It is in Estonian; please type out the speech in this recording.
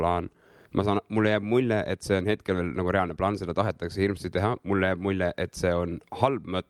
plaan. ma saan, mulle jääb mulje, et see on hetkel veel nagu reaalne plaan, seda tahetakse hirmsasti teha, mulle jääb mulje, et see on halb mõte,